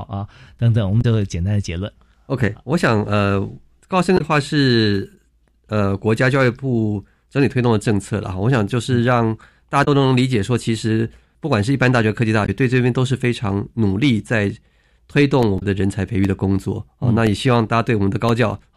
啊，等等，我们做个简单的结论。OK，我想呃，高升划是呃，国家教育部整体推动的政策了哈。我想就是让大家都能理解说，其实。不管是一般大学、科技大学，对这边都是非常努力在推动我谓的人才培育的工作啊。那也希望大家对我们的高教